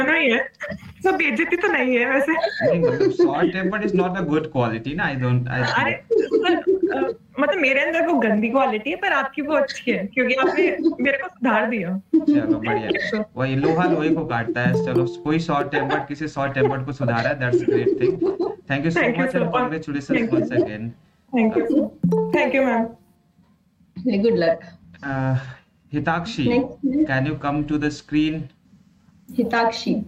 ही है सो तो बेइज्जती तो नहीं है वैसे short temper is not a good quality ना आई डोंट आई अरे मतलब मेरे अंदर वो गंदी क्वालिटी है पर आपकी वो अच्छी है क्योंकि आपने मेरे को सुधार दिया चलो बढ़िया वही लोहा लोहे को काटता है चलो कोई शॉर्ट टेम्पर किसी शॉर्ट टेम्पर को सुधारा है that's great thing thank you so much and congratulations once again thank you thank you ma'am Okay, good luck. Uh, Hitakshi, Next. can you come to the screen? Hitakshi.